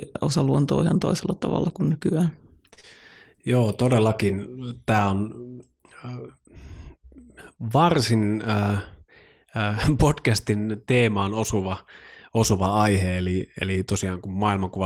osa luontoa ihan toisella tavalla kuin nykyään. Joo, todellakin. Tämä on äh, varsin äh, äh, podcastin teemaan osuva, osuva aihe, eli, eli tosiaan kun maailmankuvasta